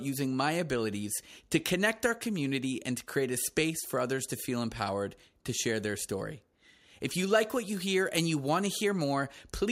using my abilities to connect our community and to create a space for others to feel empowered to share their story. If you like what you hear and you want to hear more, please